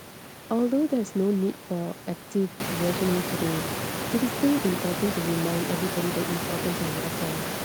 although there is no need for active rationing today it is still important to remind everybody the importance of water